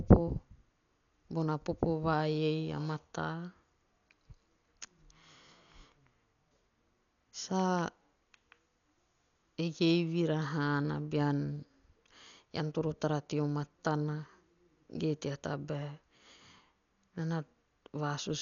popo bona vai ei a mataa. Sa eiei vira haana bean toro tara teo matana. ge tabae. Enaa na vasusu